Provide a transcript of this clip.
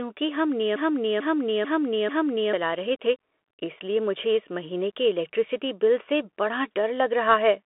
चूंकि हम नियमित चला रहे थे, इसलिए मुझे इस महीने के इलेक्ट्रिसिटी बिल से बड़ा डर लग रहा है।